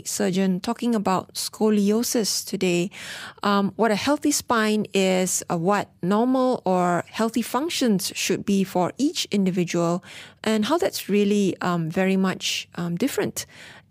surgeon, talking about scoliosis today. Um, what a healthy spine is, uh, what normal or healthy functions should be for each individual, and how that's really um, very much um, different